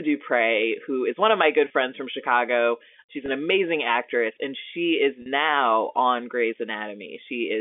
Dupre, who is one of my good friends from Chicago. She's an amazing actress and she is now on Grey's Anatomy. She is